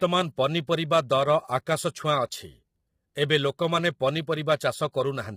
ବର୍ତ୍ତମାନ ପନିପରିବା ଦର ଆକାଶଛୁଆଁ ଅଛି । ଏବେ ଲୋକମାନେ ପନିପରିବା ଚାଷ କରୁନାହାନ୍ତି